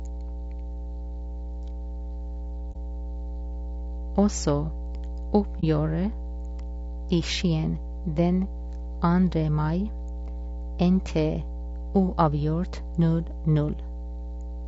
Også oppgjøret i Skien den 2. mai endte uavgjort, 0- 0.